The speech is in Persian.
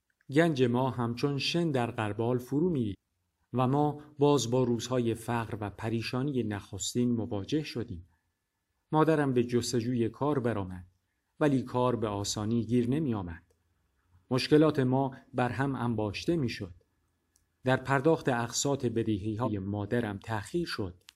گنج ما همچون شن در قربال فرو ریخت و ما باز با روزهای فقر و پریشانی نخستین مواجه شدیم. مادرم به جستجوی کار برآمد. ولی کار به آسانی گیر نمی آمد. مشکلات ما بر هم انباشته می شد. در پرداخت اقساط بدیهی های مادرم تأخیر شد